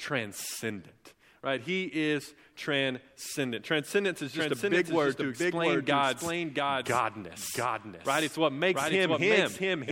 transcendent, right? He is transcendent. Transcendence is just a big word to explain God's godness, right? It's what makes Him Him